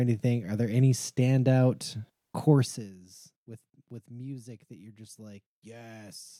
anything? Are there any standout courses with with music that you're just like, yes?